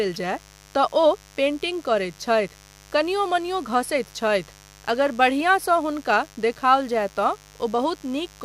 देल जाय तँ ओ पेन्टिंग करैत छथि, कनियो मनियो घसैत छथि, अगर बढ़िआँसँ हुनका देखाओल जाय तँ ओ बहुत नीक